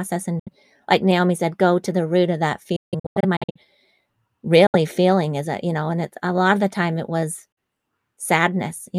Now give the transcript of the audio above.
process. And like Naomi said, go to the root of that feeling. What am I really feeling? Is it, you know, and it's a lot of the time it was sadness, you